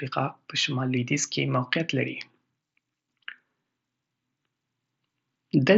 افریقا په شمال لویدیځ کې موقعیت لري.